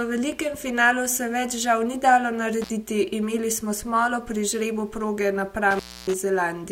velikem finalu se več žal ni dalo narediti, imeli smo smolo pri žrebu proge napram Zelandiji.